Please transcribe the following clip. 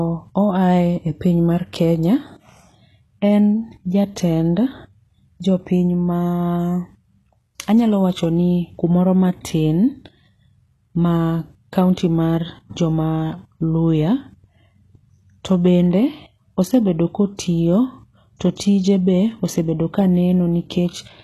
oa e piny mar Kenya to en jatend jopiny anyalo wachini kumoro matin e kaonti mar Luhya to bende osebedo ka otiyo to tije be osebedo ka ne no nikech